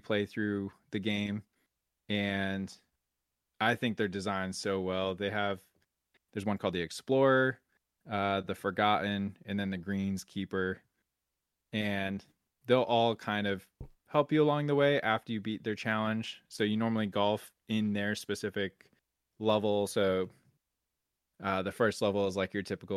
play through the game, and I think they're designed so well. They have there's one called the Explorer, uh, the Forgotten, and then the Greens Keeper, and they'll all kind of help you along the way after you beat their challenge. So you normally golf in their specific level. So uh, the first level is like your typical